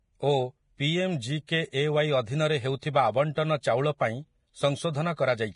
ଓ PMGKAY. ଅଧୀନରେ ହେଉଥିବା ଆବଣ୍ଟନ ଚାଉଳ ପାଇଁ ସଂଶୋଧନ କରାଯାଇଛି